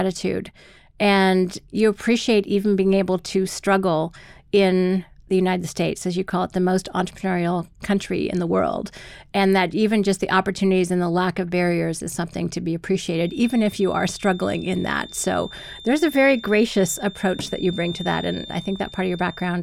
gratitude. And you appreciate even being able to struggle in the United States, as you call it, the most entrepreneurial country in the world. And that even just the opportunities and the lack of barriers is something to be appreciated, even if you are struggling in that. So there's a very gracious approach that you bring to that. And I think that part of your background,